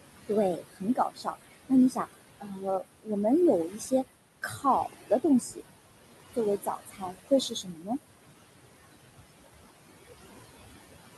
对，很搞笑。那你想，呃，我们有一些烤的东西作为早餐，会是什么呢？